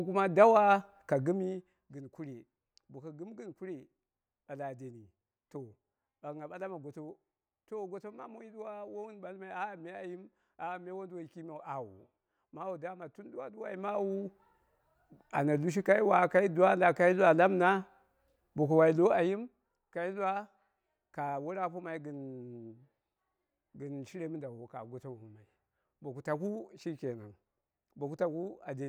kuma dawa ka gɨmi gɨn kure boko gɨmi ɓala a deni to ɓangngha ɓala ma goto to goto maa moi ɗuwa wowun ɓalmai auwo me ayim kowon duwoi kimeu auwo, maawu dama tu ɗuwa ɗuwoi maana lushu kai wa kai dwala la mɨna boko wai lo ayim kai lwa, ka goro apomai gɨn gɨn shire mɨn dawo ka goto boku taku shi kenan boku taku a